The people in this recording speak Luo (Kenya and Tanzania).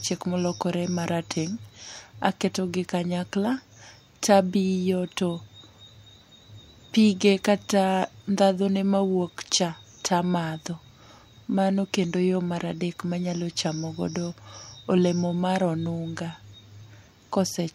molokore marateng' aketo gi kanyakla to abiyo to pige kata ndhadho ne mawuok cha to amadho. Mano kendo yo mar adek ma anyalo chamo godo olemo mar onunga